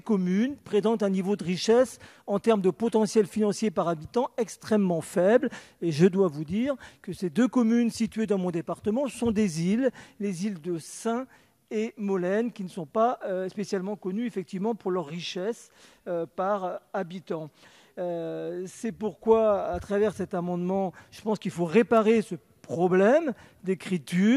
communes présentent un niveau de richesse en termes de potentiel financier par habitant extrêmement faible. Et je dois vous dire que ces deux communes situées dans mon département sont des îles, les îles de Saint et Molène, qui ne sont pas euh, spécialement connus effectivement pour leur richesse euh, par habitant. Euh, c'est pourquoi, à travers cet amendement, je pense qu'il faut réparer ce problème d'écriture,